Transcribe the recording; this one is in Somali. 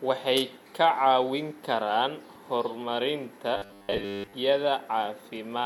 Waxay kaa caawin karaan horumarinta adeegyada caafimaadka.